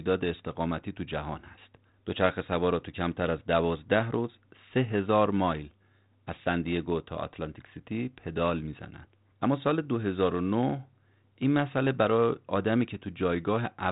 رویداد استقامتی تو جهان هست. دوچرخه سوار تو کمتر از دوازده روز سه هزار مایل از سندیگو تا آتلانتیک سیتی پدال میزنن اما سال 2009 این مسئله برای آدمی که تو جایگاه